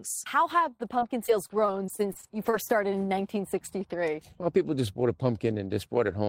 How have the pumpkin sales grown since you first started in 1963? Well, people just bought a pumpkin and just brought it